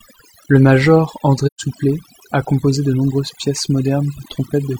Le major André Souplet a composé de nombreuses pièces modernes pour trompette de